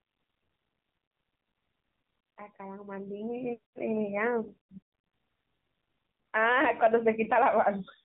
Ah, caramba, maldito Ah, cuando se quita la barba.